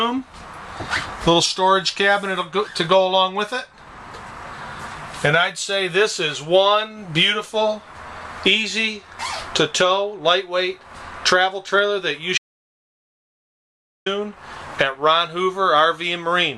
room. Little storage cabinet to go along with it. And I'd say this is one beautiful easy to tow, lightweight travel trailer that you soon at Ron Hoover RV and Marine.